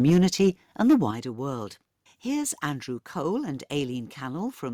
community and the wider world. Here's Andrew Cole and Aileen Cannell from